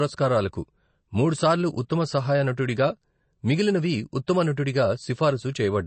పురస్కారాలకు, మూడు సార్లు ఉత్తమ సహాయ నటుడిగా, మిగిలినవి ఉత్తమ నటుడిగా సిఫారసు చేయబడ్డారు.